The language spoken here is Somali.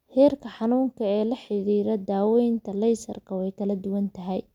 Heerka xanuunka ee la xidhiidha daaweynta laysarka way kala duwan tahay.